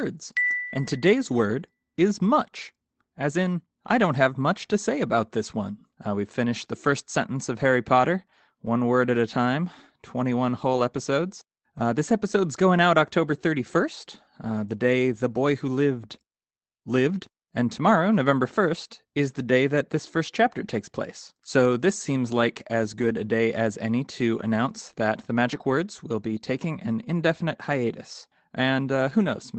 words. And today's word is much, as in, I don't have much to say about this one. Uh, we've finished the first sentence of Harry Potter, one word at a time, 21 whole episodes. Uh, this episode's going out October 31st, uh, the day the boy who lived lived, and tomorrow, November 1st, is the day that this first chapter takes place. So this seems like as good a day as any to announce that the magic words will be taking an indefinite hiatus. And uh, who knows,